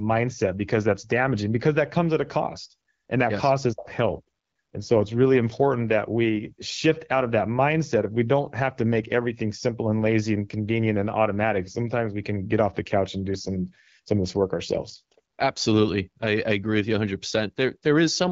mindset because that's damaging, because that comes at a cost and that yes. cost is help. And so it's really important that we shift out of that mindset. If we don't have to make everything simple and lazy and convenient and automatic, sometimes we can get off the couch and do some some of this work ourselves. Absolutely, I, I agree with you 100. percent There there is somewhat